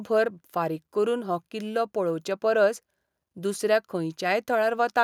फारीक करून हो किल्लो पळोवचे परस दुसऱ्या खंयच्याय थळार वता